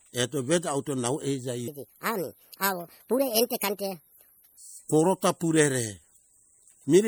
eto veta auta nau eiza iji ami awo pure ente kante koroka pure re